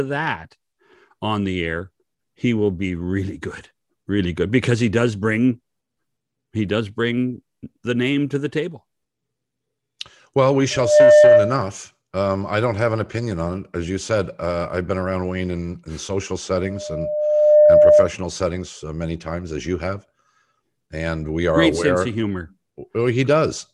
of that on the air, he will be really good, really good because he does bring he does bring the name to the table. Well, we shall see soon enough. Um, I don't have an opinion on it, as you said. Uh, I've been around Wayne in, in social settings and and professional settings uh, many times, as you have, and we are great aware, sense of humor. Well, oh, he does,